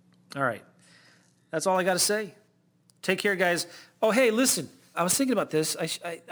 All right. That's all I got to say. Take care, guys. Oh, hey, listen. I was thinking about this. I, I,